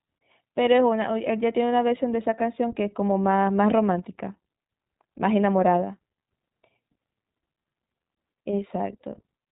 Pero es una, él ya tiene una versión de esa canción que es como más, más romántica. Más enamorada. Exacto.